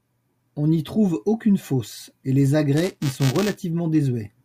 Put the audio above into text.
On n'y trouve aucune fosse et les agrès y sont relativement désuets.